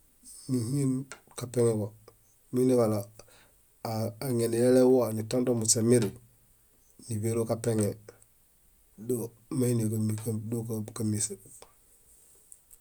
níhuyen kapeñeġo. Muiniġaɭo aŋenilele wao nitandomuśemiri, níḃeloġapeñee. Dóo méineġamikom, dóo dõk kámis.